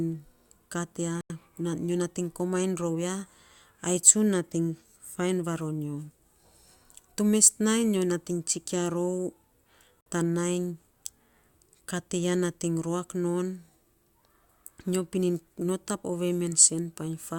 kat ya nyo nating komainy rou ya, ai tsun nating fainy varonyo. Tee mes nainy nyo nating tsikia rouu ta nainy kaa tiya nating ruak non, nyo pinin notap ovei men sen painy